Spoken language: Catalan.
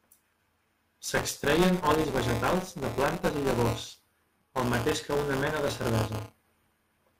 S'extreien olis vegetals de plantes i llavors, el mateix que una mena de cervesa.